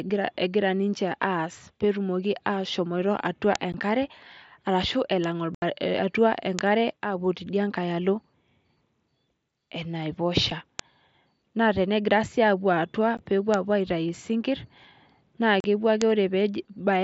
egira ninche aas pee etumoki ashomo atua enkare orashu alang apuo tidiankae alo eneiposha. naa tenegirae sii apuo atua aiatayu isikira, naa kepuo ake ore pee ebaya